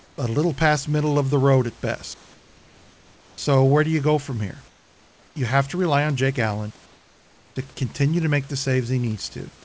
a little past middle of the road at best. So, where do you go from here? You have to rely on Jake Allen to continue to make the saves he needs to.